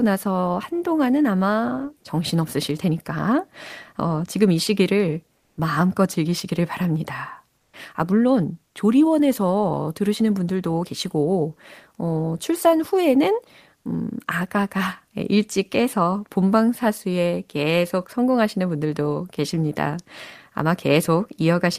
나서 한동안은 아마 정신없으실 테니까, 어, 지금 이 시기를 마음껏 즐기시기를 바랍니다. 아, 물론, 조리원에서 들으시는 분들도 계시고, 어, 출산 후에는, 음, 아가가 일찍 깨서 본방사수에 계속 성공하시는 분들도 계십니다. 아마 계속 이어가실